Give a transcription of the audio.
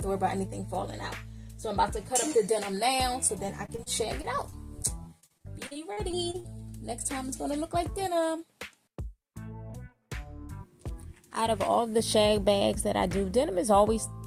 to worry about anything falling out. So I'm about to cut up the denim now so then I can shag it out. Be ready. Next time it's going to look like denim out of all the shag bags that I do, denim is always